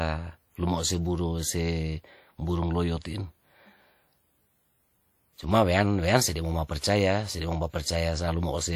lumo si buru se burung loyot in cuma wean wean sedemu ma percaya sedemu mapercaya salalu mo ose